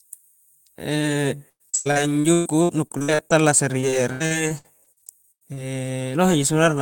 selain juku nu kullea tallasa ri ere, lohe ji sebenarnya